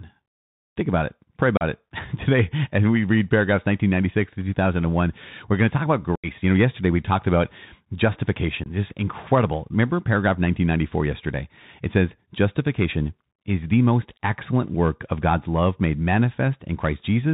Think about it pray about it today as we read paragraphs 1996 to 2001 we're going to talk about grace you know yesterday we talked about justification this is incredible remember paragraph 1994 yesterday it says justification is the most excellent work of God's love made manifest in Christ Jesus